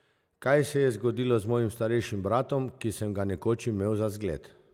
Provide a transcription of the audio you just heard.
Kaj se je zgodilo z mojim starejšim bratom, ki sem ga nekoč imel za zgled?